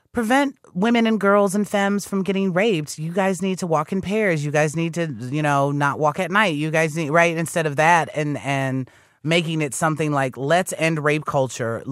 prevent women and girls and femmes from getting raped. You guys need to walk in pairs. You guys need to, you know, not walk at night. You guys need right instead of that and and making it something like let's end rape culture.